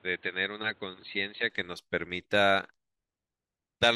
de tener una conciencia que nos permita darle